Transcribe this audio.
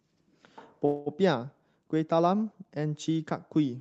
popiah Kuih Talam and Chi Kak Kuih